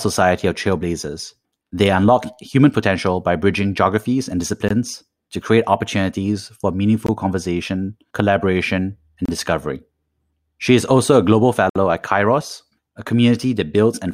society of trailblazers they unlock human potential by bridging geographies and disciplines to create opportunities for meaningful conversation, collaboration, and discovery. She is also a global fellow at Kairos, a community that builds and